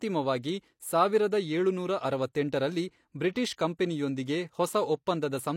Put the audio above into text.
ಅಂತಿಮವಾಗಿ ಸಾವಿರದ ಏಳುನೂರ ಅರವತ್ತೆಂಟರಲ್ಲಿ, ಬ್ರಿಟಿಷ್ ಕಂಪನಿಯೊಂದಿಗೆ ಹೊಸ ಒಪ್ಪಂದದ